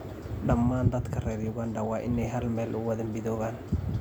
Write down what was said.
Dhammaan dadka reer Uganda waa in ay hal meel u wada midowaan.